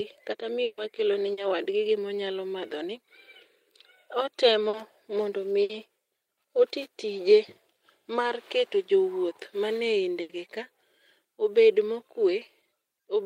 kata miyo ma kelo ne nyawadgi gimo nyamadho ni otemo mondo mi otii tije mar keto jowuoth man ei ndege ka obed mokwe